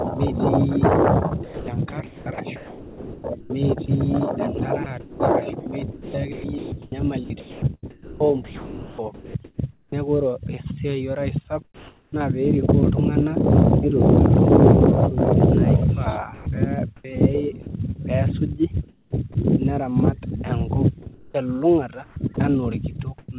enchangarr arashu metii enara atua ashu metii akeyie inyamalitin ompukunot pookin neeku ore esiai orais sapuk naa pee erikoo iltunganak pee esuji neramat enkop telulungata enaa orkitok